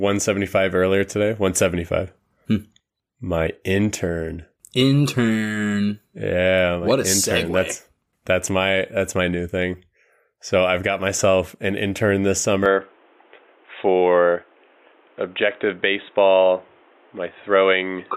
175 earlier today? 175. Hmm. My intern. Intern. Yeah, what a intern. Segue. That's that's my that's my new thing. So I've got myself an intern this summer for Objective Baseball, my throwing. Quick